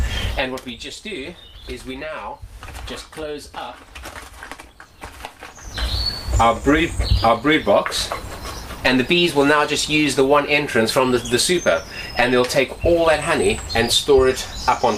and what we just do is we now just close up our brood, our brood box and the bees will now just use the one entrance from the, the super and they'll take all that honey and store it up on